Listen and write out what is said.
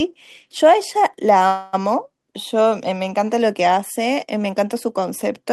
Yo a ella la amo, yo eh, me encanta lo que hace, eh, me encanta su concepto.